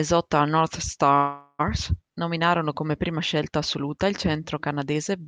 Minnesota North Stars nominarono come prima scelta assoluta il centro canadese